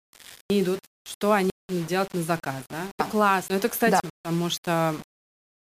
что они идут ну, делать на заказ, да? Но это, кстати, да. классно, потому что